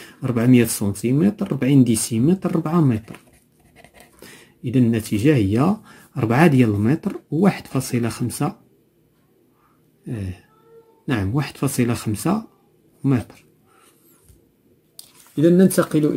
400 سنتيمتر 40 ديسيمتر 4 متر اذا النتيجه هي 4 ديال المتر و1.5 آه. نعم 1.5 متر إذا ننتقل إلى